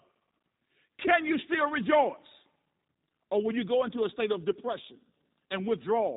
can you still rejoice? Or will you go into a state of depression and withdrawal?